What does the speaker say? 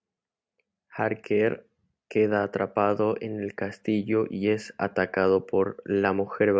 Harker queda atrapado en el castillo y es atacado por la mujer